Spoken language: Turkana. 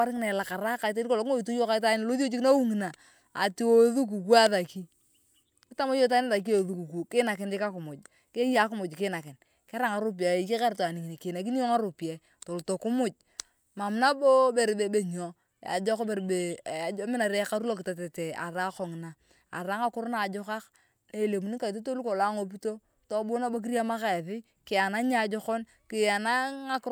nglina elakara kae teni kolong kingoito iyong ka itwaan ilothi jik nawi ngina ati wooo ethukuku asaki kitama yong itwaa ithaki ethukuku kiinakin jik akimuj keyei akimuj kiinakini kerai ngaropiae kiinakin tolot kimuj mam nabo ibere be nyo ejok ibere beee eee aminar ayong ekaru lokitet arai konini arai ngakiro naajokak na elimuni ngikaitotoi lukolong angopito tobuu nabo kiriama ka eethi kiyena niajokon kiyana ngakiro